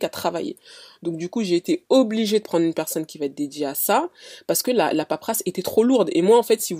qu'à travailler. Donc du coup, j'ai été obligée de prendre une personne qui va être dédiée à ça, parce que la, paperasse était trop lourde. Et moi, en fait, si vous